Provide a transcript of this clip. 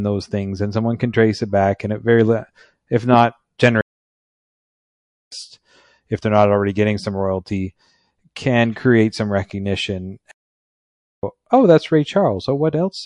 those things and someone can trace it back and it very le- if not generate artist if they're not already getting some royalty can create some recognition go oh that's ray charles oh what else